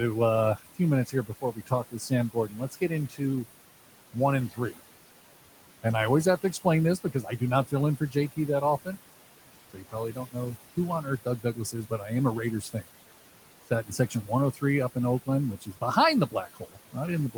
uh, a few minutes here before we talk with Sam Gordon. Let's get into one and three. And I always have to explain this because I do not fill in for JT that often. So you probably don't know who on earth Doug Douglas is, but I am a Raiders fan. Sat in section 103 up in Oakland, which is behind the black hole, not in the black hole,